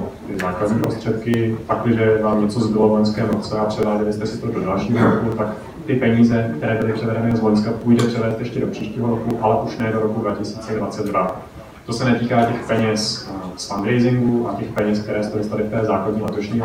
ty základní prostředky. když vám něco zbylo v loňském roce a převáděli jste si to do dalšího roku, tak ty peníze, které byly převedeny z Loňska, půjde převést ještě do příštího roku, ale už ne do roku 2022. To se netýká těch peněz eh, z fundraisingu a těch peněz, které jste dostali v té základní letošní